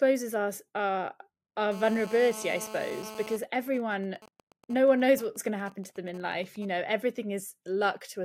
exposes us our our vulnerability, I suppose, because everyone no one knows what's going to happen to them in life. You know, everything is luck to a